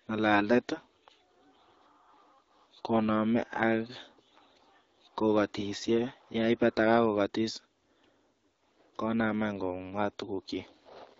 ng'alalet ii konome ak kokotisye yeibata kakokotis, konam any komwa tuguk kyik.